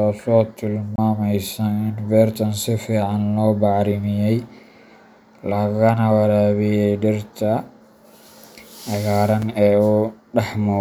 taasoo tilmaamaysa in beertan si fiican loo bacrimiyay lana waraabiyay. Dhirta cagaaran ee u dhex